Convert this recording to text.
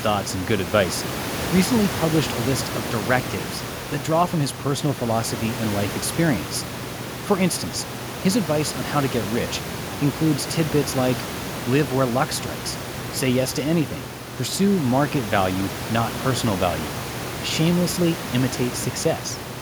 thoughts and good advice, recently published a list of directives that draw from his personal philosophy and life experience. For instance, his advice on how to get rich includes tidbits like live where luck strikes, say yes to anything, pursue market value, not personal value, shamelessly imitate success,